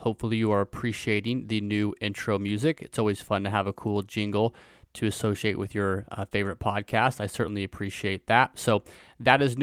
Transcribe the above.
hopefully you are appreciating the new intro music. It's always fun to have a cool jingle to associate with your uh, favorite podcast. I certainly appreciate that. So that is